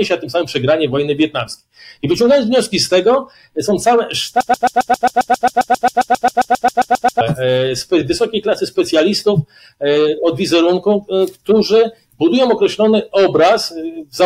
się, a tym samym przegranie wojny wietnamskiej. I wyciągając wnioski z tego, są całe sztaby y, wysokiej klasy specjalistów od wizerunku, którzy budują określony obraz w